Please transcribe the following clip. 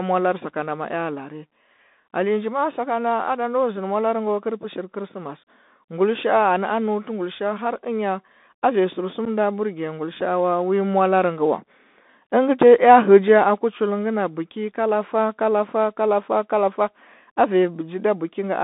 molarɚ sakada ma ea larɚ alenya nji ma. a sakanda ada do zɚndɚ mdarɚ ngɚ wa kɚl nda pishir chrismas gwlishara ana neu tɚ tɚ guilishare har tuya a vanyi sɚrsum da burgiya guilishaia wi molare ngɚ wa ɚngɚ tɚ ea hɚ ja aku chul ngɚ na bɚki kala fa kala fa kalafa ka’lafa a vanyi bɚgi da bɚki ngɚ